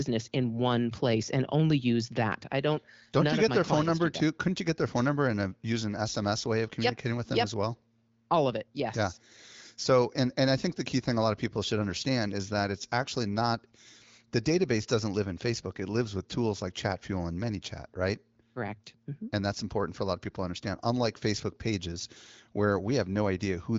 business in one place and only use that. I don't. Don't you get their phone number too? Couldn't you get their phone number and use an SMS way of communicating yep. with them yep. as well? All of it. Yes. Yeah. So, and and I think the key thing a lot of people should understand is that it's actually not the database doesn't live in Facebook. It lives with tools like ChatFuel and ManyChat, right? Correct. Mm-hmm. And that's important for a lot of people to understand. Unlike Facebook pages, where we have no idea who